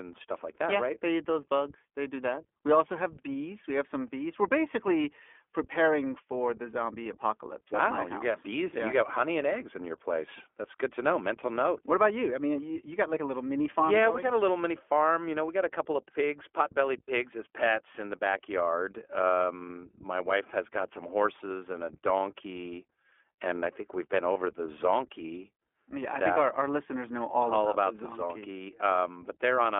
and stuff like that, yeah, right? They eat those bugs. They do that. We also have bees. We have some bees. We're basically preparing for the zombie apocalypse. Wow, you got bees. Yeah. You got honey and eggs in your place. That's good to know. Mental note. What about you? I mean, you, you got like a little mini farm. Yeah, going? we got a little mini farm. You know, we got a couple of pigs, pot-bellied pigs, as pets in the backyard. Um, my wife has got some horses and a donkey, and I think we've been over the zonkey yeah, I think our, our listeners know all, all about, about, the Zonky. Um, but they're on